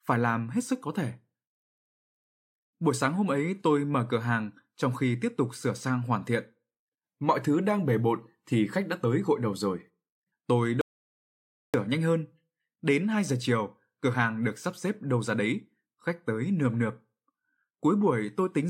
phải làm hết sức có thể. Buổi sáng hôm ấy tôi mở cửa hàng trong khi tiếp tục sửa sang hoàn thiện. Mọi thứ đang bề bộn thì khách đã tới gội đầu rồi. Tôi đốc sửa nhanh hơn. Đến 2 giờ chiều, cửa hàng được sắp xếp đầu ra đấy khách tới nườm nượp. Cuối buổi tôi tính